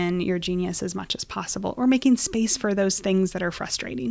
your genius as much as possible or making space for those things that are frustrating